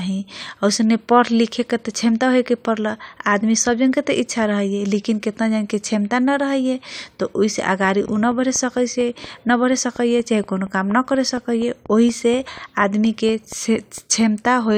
चाही । औसने पढ लिखके, क्षमता हाकरे पर, आदमी सब जनाके क्षमता नरहैये लेकिन केतजके तँ क्षमता नरहैये उही से उ अगाडी न बढैये चाहे कौनो काम नकर सकैये । उही से आदमी मे क्षमता